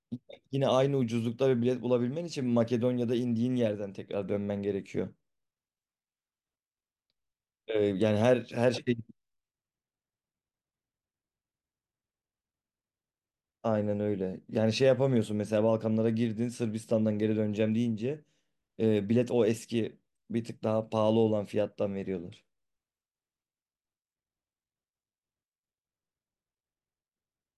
Yine aynı ucuzlukta bir bilet bulabilmen için Makedonya'da indiğin yerden tekrar dönmen gerekiyor. Ee, yani her her şey aynen öyle. Yani şey yapamıyorsun mesela Balkanlara girdin Sırbistan'dan geri döneceğim deyince e, bilet o eski bir tık daha pahalı olan fiyattan veriyorlar.